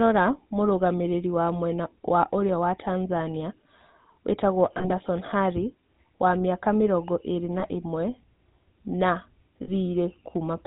mũrũgamĩrĩri wa mwena wa ũrĩo wa Tanzania wĩtagwo Anderson Harry wa miaka mĩrongoirĩ na ĩmwe, na thiirĩ kuma